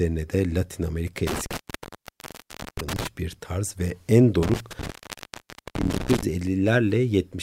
üzerine de Latin Amerika bir tarz ve en 1950'lerle